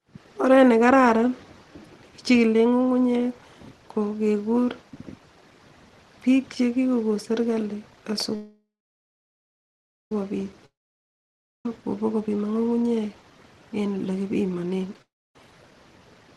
Oret ne kararan, kichikilei ngungunyek kokeker biik chekikokon serikali asikopit ipkopiman ngungunyek eng olekipimane